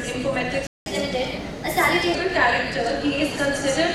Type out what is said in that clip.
Informatics Limited, a salutable character, he is considered